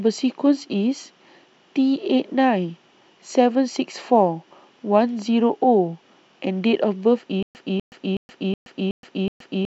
sequence IS T eight nine seven six four one Zero O and Date of birth IS